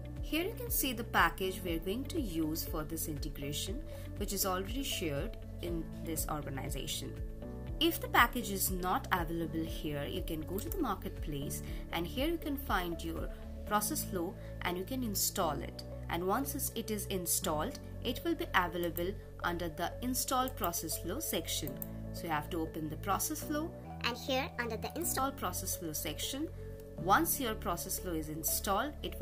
Here you can see the package we are going to use for this integration which is already shared in this organization. If the package is not available here, you can go to the marketplace and here you can find your process flow and you can install it and once it is installed it will be available under the install process flow section so you have to open the process flow and here under the install process flow section once your process flow is installed it